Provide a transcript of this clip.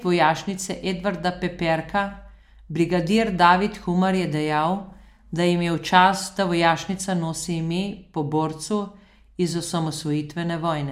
Vojašnice Edvarda Peperka brigadir David Humar je dejal, da jim je v čast, da vojašnica nosi ime po borcu iz osamosvojitvene vojne.